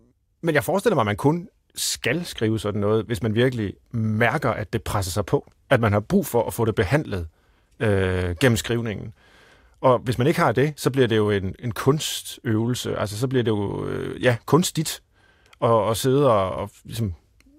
men jeg forestiller mig, at man kun skal skrive sådan noget, hvis man virkelig mærker, at det presser sig på. At man har brug for at få det behandlet øh, gennem skrivningen. Og hvis man ikke har det, så bliver det jo en, en kunstøvelse. Altså, så bliver det jo, øh, ja, kunstigt at, at sidde og, og ligesom,